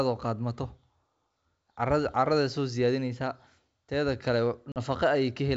oo wexey tahay carada ayey soziydineysa teda kale nafaqo ayey